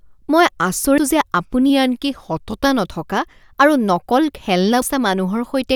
মই আচৰিত যে আপুনি আনকি সততা নথকা আৰু নকল খেলনা বেচা মানুহৰ সৈতে